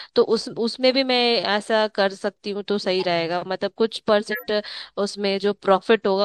तो उस उसमें भी मैं ऐसा कर सकती हूँ तो सही रहेगा मतलब कुछ परसेंट उसमें जो प्रॉफिट होगा